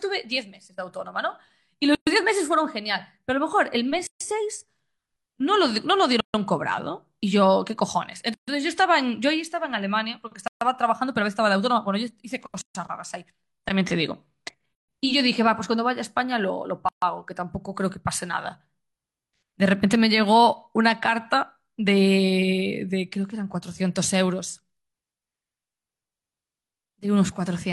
estuve 10 meses de autónoma, ¿no? Y los 10 meses fueron genial, pero a lo mejor el mes 6 no lo, no lo dieron cobrado. Y yo, ¿qué cojones? Entonces yo estaba en, yo ahí estaba en Alemania porque estaba trabajando, pero a veces estaba de autónoma. Bueno, yo hice cosas raras ahí, también te digo. Y yo dije, va, pues cuando vaya a España lo, lo pago, que tampoco creo que pase nada. De repente me llegó una carta de, de creo que eran 400 euros, de unos cuatrocientos